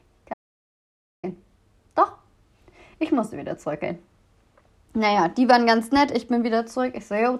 kann zurückgehen. Ich musste wieder zurückgehen. Naja, die waren ganz nett. Ich bin wieder zurück. Ich so, yo,